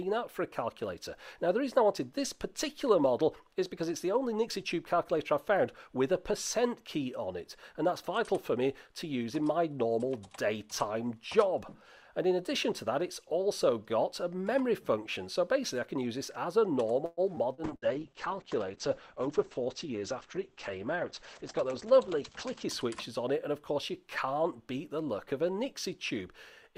that for a calculator. Now, the reason I wanted this particular model is because it's the only Nixie Tube calculator I've found with a percent key on it, and that's vital for me to use in my normal daytime job. And in addition to that, it's also got a memory function. So basically, I can use this as a normal modern day calculator over 40 years after it came out. It's got those lovely clicky switches on it. And of course, you can't beat the look of a Nixie tube.